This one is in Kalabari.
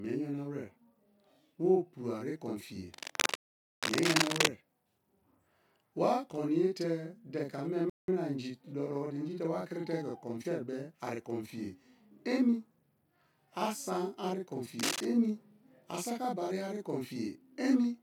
mie yanawere wa opu ari konfiye mie yanawere wa koniye te deke-ame mina inji odoko̱ te̱ inji te̱ wa kiri te̱ ke̱ konfiye be̱ ari konfiye emi, asan ari konfiye emi, asakabari ari konfiye emi